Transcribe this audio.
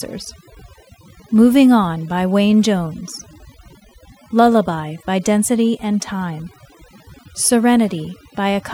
Moving On by Wayne Jones, Lullaby by Density and Time, Serenity by